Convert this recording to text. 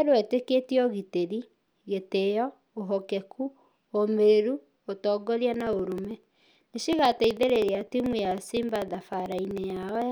ĩtekĩtie ũgitĩri, gĩtio , ũhokĩku, ũmereru, ũtongoria na ũrũme. Nĩcĩgatĩithereria timũ ya simba thabara-inĩ yao